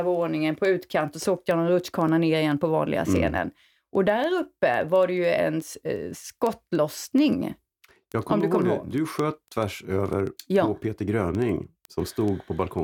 våningen på utkant och så åkte jag någon rutschkana ner igen på vanliga mm. scenen. Mm. Och där uppe var det ju en eh, skottlossning. Jag kommer ihåg det. Du sköt tvärs över ja. på Peter Gröning som stod på